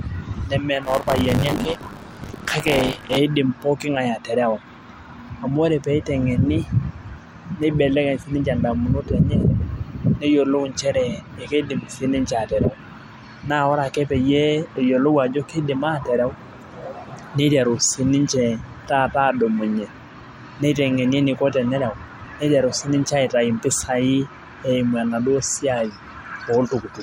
nemenorpayiani ake amu ore peitengeni nibelekeny sinye ndamunot enye akeaku keyiolou aterew na ore ake peyiolou ajo ketayioloto aterew niteru sininche taata adumunye ningurari tenerew ninche aitau mpisai eimu enasiai orpikipiki